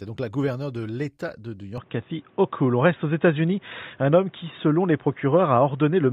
donc la gouverneure de l'État de New York, Cathy O'Cool. On reste aux États-Unis, un homme qui, selon les procureurs, a ordonné le